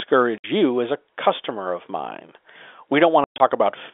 discourage you as a customer of mine. We don't want to talk about